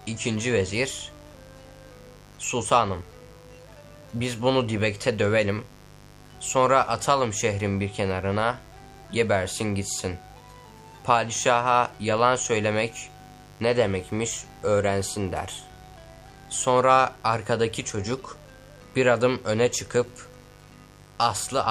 İkinci vezir Sultanım, biz bunu dibekte dövelim, sonra atalım şehrin bir kenarına, gebersin gitsin. Padişaha yalan söylemek ne demekmiş öğrensin der. Sonra arkadaki çocuk bir adım öne çıkıp aslı